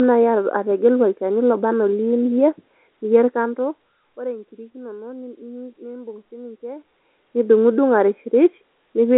naji ategelu olchani loba anaa oliyieu niyier, niyier kando , ore inkiri inonok nimbung sininche , nidungdung arishrish nipik